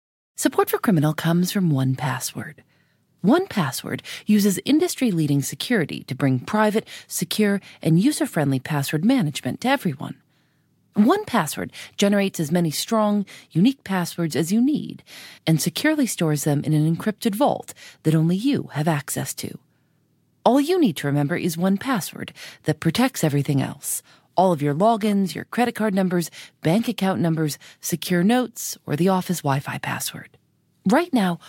Support for Criminal comes from 1Password. 1Password uses industry-leading security to bring private, secure, and user-friendly password management to everyone. 1Password generates as many strong, unique passwords as you need and securely stores them in an encrypted vault that only you have access to. All you need to remember is 1Password that protects everything else – all of your logins, your credit card numbers, bank account numbers, secure notes, or the office Wi Fi password. Right now,